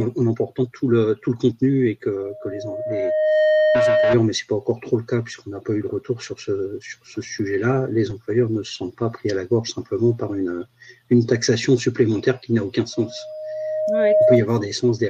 emportant tout le, contenu et que, les, les les employeurs, mais ce n'est pas encore trop le cas puisqu'on n'a pas eu de retour sur ce, sur ce sujet-là, les employeurs ne se sentent pas pris à la gorge simplement par une, une taxation supplémentaire qui n'a aucun sens. Il peut y avoir des sens